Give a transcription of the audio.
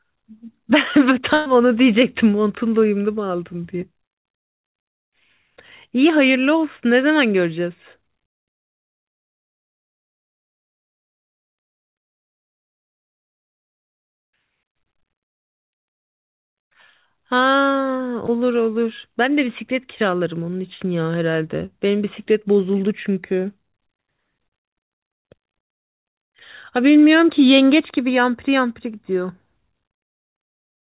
ben ben tam onu diyecektim. Montun da uyumlu mu aldın diye. İyi hayırlı olsun. Ne zaman göreceğiz? Ha olur olur. Ben de bisiklet kiralarım onun için ya herhalde. Benim bisiklet bozuldu çünkü. Ha bilmiyorum ki yengeç gibi yampiri yampiri gidiyor.